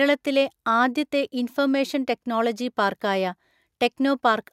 കേരളത്തിലെ ആദ്യത്തെ information technology പാർക്കായ ടെൿനോപാർക്ക്